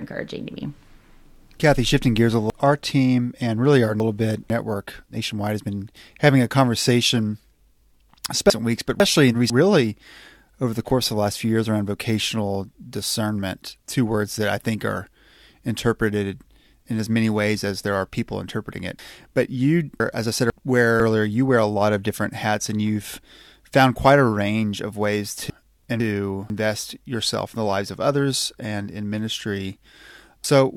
encouraging to me. Kathy, shifting gears a little bit, our team and really our network nationwide has been having a conversation, especially in recent weeks, but really over the course of the last few years around vocational discernment. Two words that I think are interpreted in as many ways as there are people interpreting it. But you wear, as I said earlier, you wear a lot of different hats and you've found quite a range of ways to invest yourself in the lives of others and in ministry. So, when